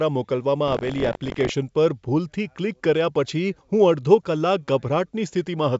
મોકલવામાં આવેલી એપ્લિકેશન પર ભૂલથી ક્લિક કર્યા પછી હું અડધો કલાક ગભરાટની સ્થિતિમાં